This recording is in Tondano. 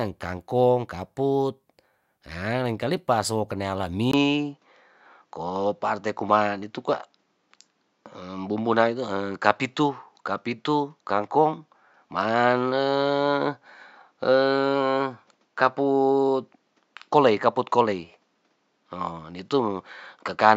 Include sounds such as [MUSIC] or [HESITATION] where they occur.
kangkong, kaput, ahh lengkali paso keanala mi ko paarte kumaan itu kwa bumbunau itu kapitu kapitu kangkong man [HESITATION] kaput kolei kaput kolei haa itu kekanan